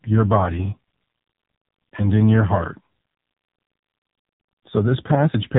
your body and in your heart. So, this passage